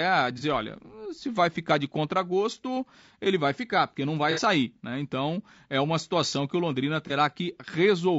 a dizer, olha, se vai ficar de contragosto, ele vai ficar, porque não vai sair. Né? Então é uma situação que o Londrina terá que resolver